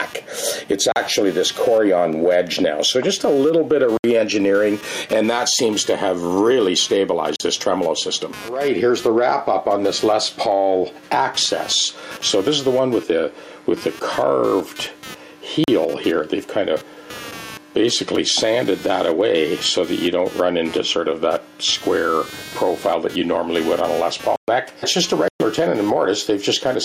It's actually this Corian wedge now. So just a little bit of re-engineering and that seems to have really stabilized this tremolo system. All right, here's the wrap up on this Les Paul Axcess. So this is the one with the with the carved heel here. They've kind of basically sanded that away so that you don't run into sort of that square profile that you normally would on a Les Paul neck. It's just a regular tenon and mortise. They've just kind of